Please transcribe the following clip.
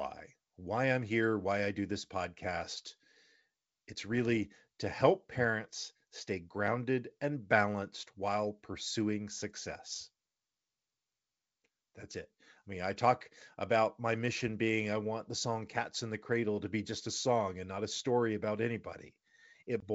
why, why I'm here, why I do this podcast, it's really to help parents stay grounded and balanced while pursuing success. That's it. I mean, I talk about my mission being I want the song Cats in the Cradle to be just a song and not a story about anybody. It